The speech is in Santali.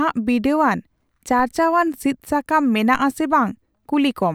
ᱵᱤᱰᱟᱣᱟᱱᱼᱪᱟᱨᱪᱟᱣᱟᱱ ᱥᱤᱫᱥᱟᱠᱟᱢ ᱢᱮᱱᱟᱜ ᱟᱥᱮ ᱵᱟᱝ ᱠᱩᱞᱤᱠᱚᱢ